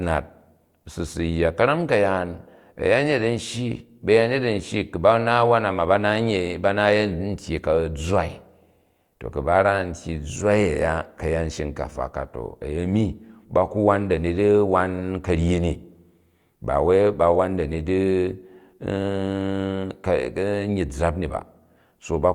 nat u si si yya, ka̱rama ka̱yaan a̱yanyet an shyi, bayanyet a̱n shyio ku ba naat wan na ma ba na yem tyyi zzwaoi, to ku ba ra n tyyi zzwai a̱ya kayat shinkafa ka to, a̱yenni ba ku wan dani di wan karyi ni ba ba wan dani di a̱myyi zzap ni ba. So